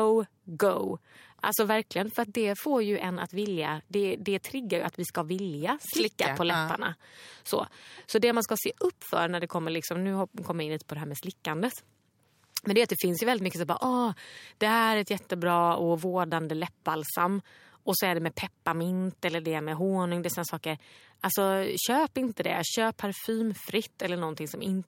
go. Alltså verkligen, för att det får ju en att vilja, det, det triggar ju att vi ska vilja slicka, slicka på läpparna. Ja. Så. så det man ska se upp för när det kommer, liksom, nu kommer jag in lite på det här med slickandet. Men det är att det finns ju väldigt mycket så bara, åh, det här är ett jättebra och vårdande läppbalsam. Och så är det med pepparmint eller det med honung. Det är såna saker. Alltså köp inte det. Köp parfymfritt eller någonting som inte